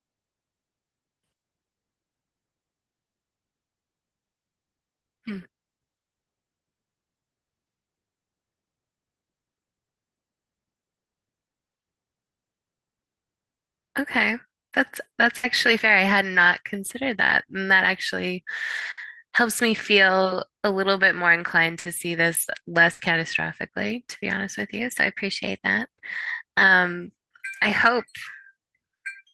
Hmm. Okay. That's that's actually fair. I had not considered that, and that actually helps me feel a little bit more inclined to see this less catastrophically, to be honest with you. So I appreciate that. Um, I hope.